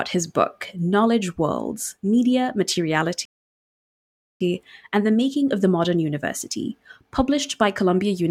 his book, Knowledge Worlds Media, Materiality, and the Making of the Modern University, published by Columbia